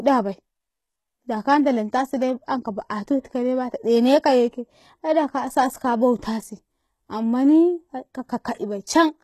kuɗabai da kan ndala tasi dai anka bu'atutukade bata ɗenekaye ke aida ka asasi ka botasi, ammani ka ka 'ibai can